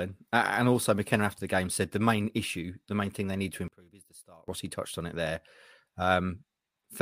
then. Uh, and also, McKenna after the game said the main issue, the main thing they need to improve is the start. Rossi touched on it there. Um,